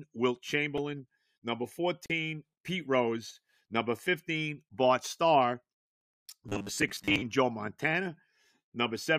Wilt Chamberlain. Number 14, Pete Rose. Number 15, Bart Starr. Number 16, Joe Montana. Number